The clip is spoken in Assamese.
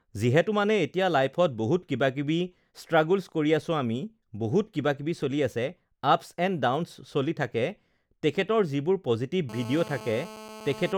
যিহেতু মানে এতিয়া লাইফত বহুত কিবা-কিবি ষ্ট্ৰাগুলচ কৰি আছোঁ আমি, বহুত কিবা-কিবি চলি আছে, আপছ এণ্ড ডাউনছ চলি থাকে তেখেতৰ যিবোৰ পজিটিভ ভিডিঅ' থাকে তেখেতৰ